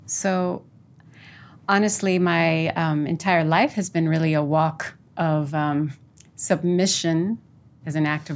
So, honestly, my um, entire life has been really a walk of um, submission as an act